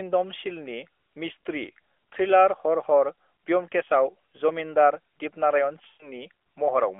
अरिन्दम सिलनि mystery thriller हर हर ब्युमकेशआव जमीन्दार दीपनारायण सिंहनि महरावमोन।